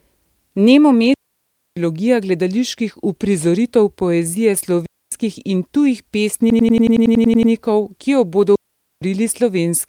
Nemo mesto trilogija gledaliških uprizoritev poezije slovenskih in tujih pesnikov, ki jo bodo uprizorili slovenski